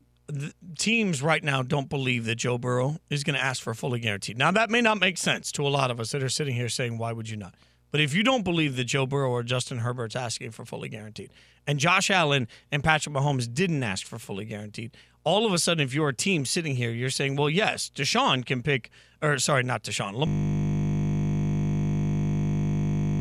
teams right now don't believe that Joe Burrow is going to ask for fully guaranteed. Now that may not make sense to a lot of us that are sitting here saying, "Why would you not?" But if you don't believe that Joe Burrow or Justin Herbert's asking for fully guaranteed, and Josh Allen and Patrick Mahomes didn't ask for fully guaranteed, all of a sudden, if you're a team sitting here, you're saying, well, yes, Deshaun can pick, or sorry, not Deshaun, Lamar guaranteed.